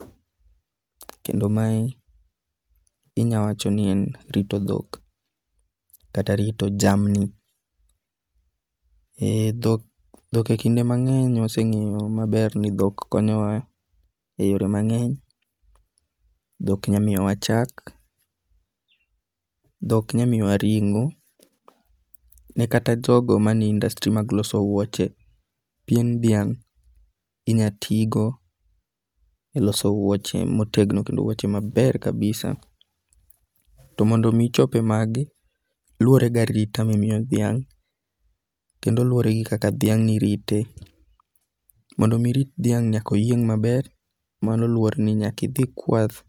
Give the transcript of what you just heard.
kendo mae inyawacho ni en rito dhok kata rito jamni. E dhok e kinde mang'eny waseng'eyo maber ni dhok konyowa e yore mang'eny. Dhok nyamiyowa chak. Dhok nya miyowa ring'o. Ne kata jogo mnie industry mag loso wuoche, pien dhiang' inya tigo e loso wuoche motegno kendo wuoche maber kabisa. To mondi mi ichope magi, luwore gi arita ma imiyo dhiang' kendo luwore kaka dhiang' ni irite. Mondo mi irit dhiang' nyaka oyieng' maber. Mano luwore ni nyaka idhi kwath.